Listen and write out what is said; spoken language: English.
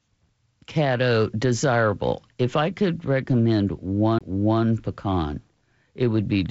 Caddo, desirable. If I could recommend one pecan, it would be